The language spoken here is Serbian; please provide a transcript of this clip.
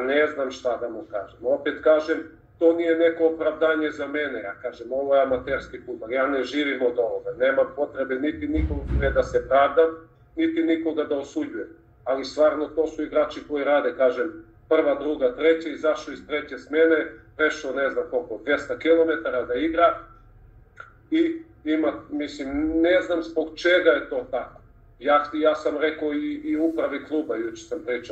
ne znam šta da mu kažem. Opet kažem, to nije neko opravdanje za mene. Ja kažem, ovo je amaterski futbol, ja ne živim od ovoga. Nema potrebe niti nikoga da se pravdam, niti nikoga da osuđujem. Ali stvarno to su igrači koji rade, kažem, prva, druga, treća, izašao iz treće smene, prešao ne znam koliko, 200 km da igra i ima, mislim, ne znam zbog čega je to tako. Ja, ja sam rekao i, i upravi kluba, juče sam pričao.